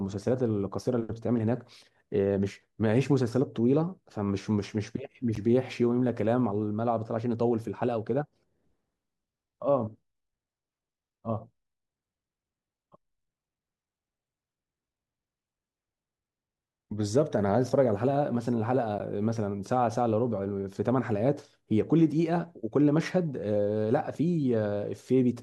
المسلسلات القصيره اللي بتتعمل هناك آه، مش ما هيش مسلسلات طويله فمش مش مش بيح- مش بيحشي ويملى كلام على الملعب بتاع عشان يطول في الحلقه وكده اه اه بالظبط انا عايز اتفرج على حلقه مثلا الحلقه مثلا ساعه ساعه الا ربع في ثمان حلقات هي كل دقيقه وكل مشهد آه لا في آه، افيه